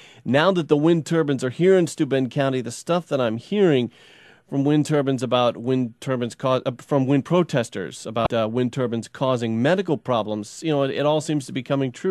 now that the wind turbines are here in Steuben County, the stuff that I'm hearing from wind turbines about wind turbines co- uh, from wind protesters about uh, wind turbines causing medical problems. You know, it, it, all seems to be coming true